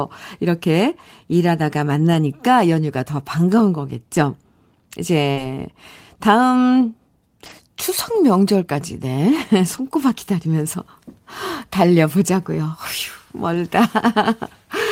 이렇게 일하다가 만나니까 연휴가 더 반가운 거겠죠. 이제 다음 추석 명절까지 네 손꼽아 기다리면서 달려보자고요. 어휴 멀다.